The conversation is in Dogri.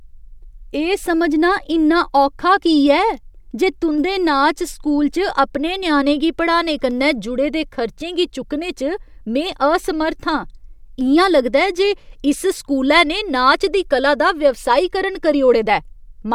एह् समझना इन्ना औखा की ऐ जे तुं'दे नाच स्कूल च अपने ञ्याणे दी पढ़ाई कन्नै जुड़े दे खर्चें गी चुक्कने च में असमर्थ आं? इ'यां लगदा ऐ जे इस स्कूलै ने नाच दी कला दा व्यावसायीकरण करी ओड़े दा ऐ।